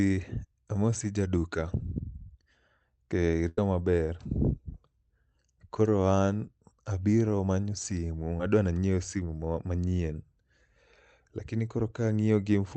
amosi ja duka, ke iriyo maber? Koro an abiro manyo simu, adwani anyiew simu mo manyien. Lakini koro kang'iyo gi